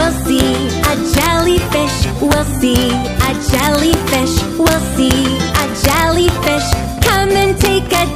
see a jellyfish. We'll see a jellyfish. We'll see a jellyfish. Come and take a